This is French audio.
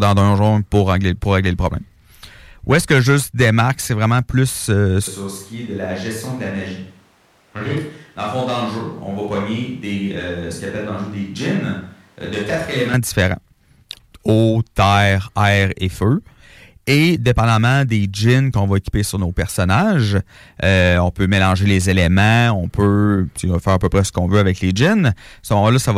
dans un donjon pour régler, pour régler le problème. Où est-ce que juste des marques, démarque, c'est vraiment plus sur ce qui est de la gestion de la magie. OK. Dans le fond, dans le jeu, on va pogner des ce qu'on appelle dans le jeu des djinns, de quatre éléments différents eau, terre, air et feu. Et dépendamment des jeans qu'on va équiper sur nos personnages, euh, on peut mélanger les éléments, on peut faire à peu près ce qu'on veut avec les jeans. À là ça va